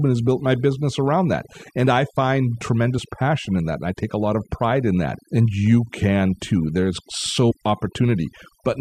and has built my business around that. And I find tremendous passion in that. And I take a lot of pride in that. And you can too. There's so opportunity. But